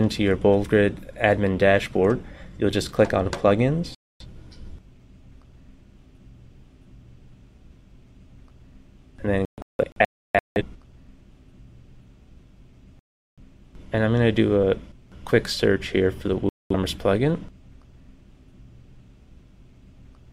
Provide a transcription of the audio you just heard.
into your BoldGrid admin dashboard, you'll just click on Plugins. And then click Add New. And I'm going to do a quick search here for the WooCommerce plugin.